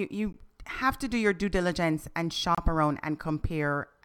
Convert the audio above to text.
you have to do your due diligence and shop around and compare